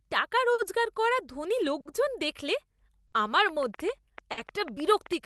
টাকা রোজগার করা ধনী লোকজন দেখলে আমার মধ্যে একটা বিরক্তি কাজ করে।